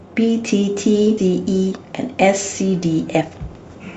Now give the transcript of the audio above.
B T T C E and S C D F